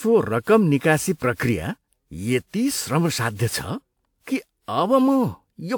रकम निकासी प्रक्रिया यति श्रमसाध्य छ कि अब म यो